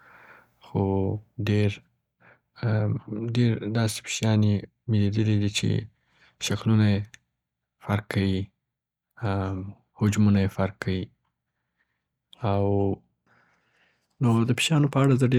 خو ډېر، ډېر داسي پیشیاني مي لیدلي دي چې شکلونه یې فرق کئ، حجمونه یې فرق کوي. او نو د پیشیانو په اړه زه ډېر